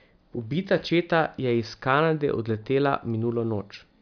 Pobita četa je iz Kanade odletela minulo noč.